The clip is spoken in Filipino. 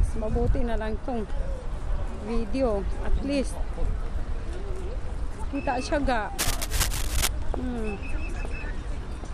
mas mabuti na lang tong video at least kita siya ga hmm.